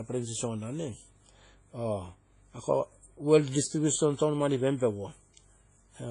francis onna. Ako well distribution touno mani pen peguo,